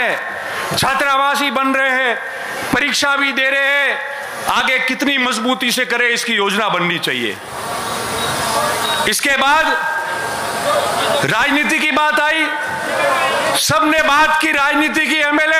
हैं छात्रावासी बन रहे हैं परीक्षा भी दे रहे हैं आगे कितनी मजबूती से करें इसकी योजना बननी चाहिए इसके बाद राजनीति की बात आई सबने बात की राजनीति की एमएलए